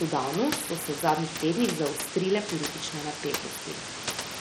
Sudanu so se v zadnjih tednih zaostrile politične napetosti.